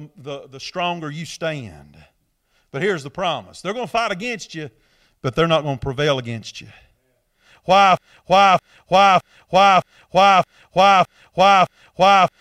the, the stronger you stand. But here's the promise they're going to fight against you but they're not going to prevail against you. Why?